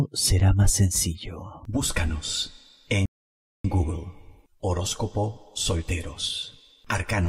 será más sencillo. Búscanos en Google. Horóscopo Solteros.